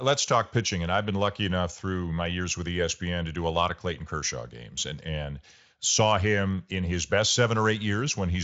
Let's talk pitching. And I've been lucky enough through my years with ESPN to do a lot of Clayton Kershaw games and, and saw him in his best seven or eight years when he's